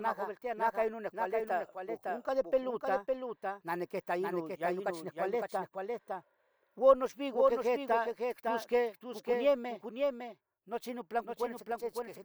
mauiltia najan neca non nicuilita oncan di pilota naniquita ino ya ocachi nicuilitah uan noxvivan quihetah quitusqueh coconiemeh nochi no tocotzitzih